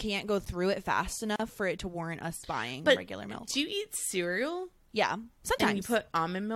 can't go through it fast enough for it to warrant us buying but regular milk. Do you eat cereal? Yeah, sometimes and you put almond